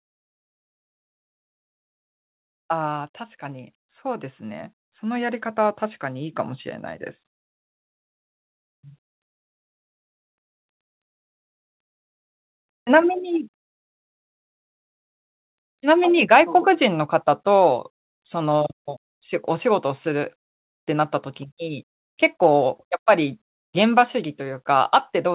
ああ、確かに。そうですね。そのやり方は確かにいいかもしれないです。ちなみに、ちなみに外国人の方と、その、しお仕事をするってなった時に、結構、やっぱり現場主義というか、会ってど